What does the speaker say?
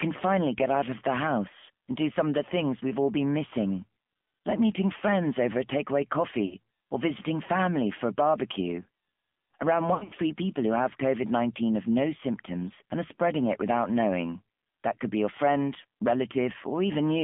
can finally get out of the house and do some of the things we've all been missing, like meeting friends over a takeaway coffee or visiting family for a barbecue. Around one in three people who have COVID 19 have no symptoms and are spreading it without knowing. That could be your friend, relative, or even